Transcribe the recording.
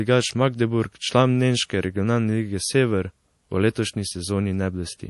Magdeburg, član nemške regionalne lige Sever, v letošnji sezoni ne blesti.